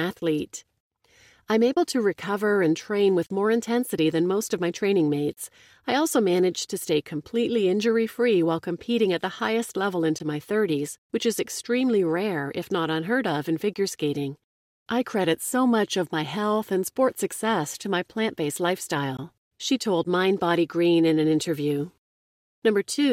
athlete. I'm able to recover and train with more intensity than most of my training mates. I also managed to stay completely injury free while competing at the highest level into my 30s, which is extremely rare, if not unheard of, in figure skating. I credit so much of my health and sport success to my plant based lifestyle, she told Mind Body Green in an interview. Number two,